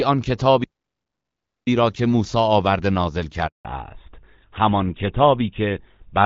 آن کتابی را که موسی آورده نازل کرده است همان کتابی که